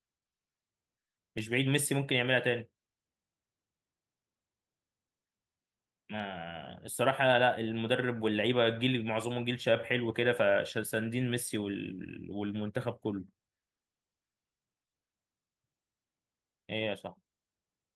مش بعيد ميسي ممكن يعملها تاني ما الصراحه لا المدرب واللعيبه الجيل معظمهم جيل شباب حلو كده فساندين ميسي وال... والمنتخب كله ايه يا صاحبي